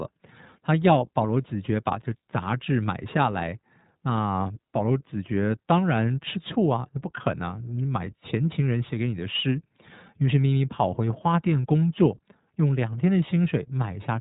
了。他要保罗子爵把这杂志买下来。那保罗子爵当然吃醋啊，他不肯啊。你买前情人写给你的诗？于是咪咪跑回花店工作，用两天的薪水买下